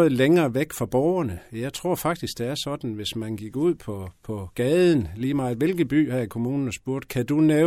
længere væk fra borgerne. Jeg tror faktisk, det er sådan, hvis man gik ud på, på gaden, lige meget hvilke by her i kommunen, og spurgte, kan du nævne